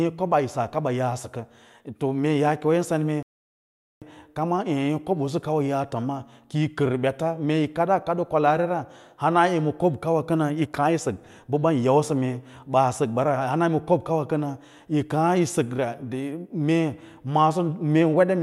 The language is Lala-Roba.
ye koɓaa ka kaɓa yaa səkə to mee yaakewa un sen mee kama koboꞌuska kawa yaa tommaa kiyi kər ɓets mee yi kaɗoo kwalaari ra, hana yima kob kawa kənə yi kaã yi sək bə ɓan yausə mee ɓaa sək bawam hana ka kobkana kənayikaã yi sək mee maaso mee yin wede mee